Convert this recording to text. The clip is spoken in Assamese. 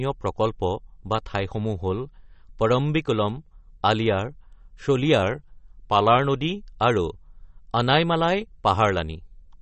প্ৰকল্প বা ঠাইসমূহ হ’ল পৰম্বিকুলম, আলিয়াৰ, শোলিয়াৰ, পালাৰ নদী আৰু অনাইমালাই পাহাৰলানি।